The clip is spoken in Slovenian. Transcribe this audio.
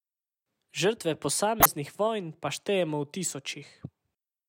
Žrtve posameznih vojn pa štejemo v tisočih.